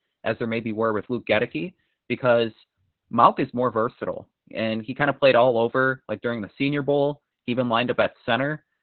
as there maybe were with Luke Goedeke, because Mauk is more versatile and he kind of played all over, like during the Senior Bowl. He even lined up at center.